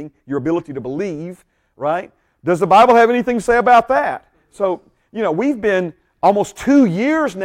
your ability to believe, right? Does the Bible have anything to say about that? So, you know, we've been almost two years